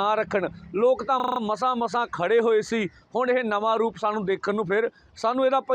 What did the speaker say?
ਨਾ ਰੱਖਣ ਲੋਕ ਤਾਂ ਮਸਾ ਮਸਾ ਖੜੇ ਹੋਏ ਸੀ ਹੁਣ ਇਹ ਨਵਾਂ ਰੂਪ ਸਾਨੂੰ ਦੇਖਣ ਨੂੰ ਫੇਰ ਸਾਨੂੰ ਇਹਦਾ